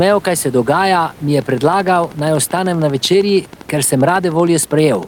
kaj se dogaja, mi je predlagal, naj ostanem na večerji, kar sem rade volje sprejel.